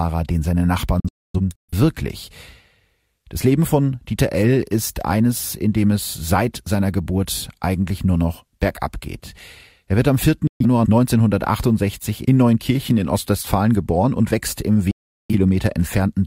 den seine Nachbarn so mögen, wirklich? Das Leben von Dieter L. ist eines, in dem es seit seiner Geburt eigentlich nur noch bergab geht. Er wird am 4. Januar 1968 in Neunkirchen in Ostwestfalen geboren und wächst im Kilometer entfernten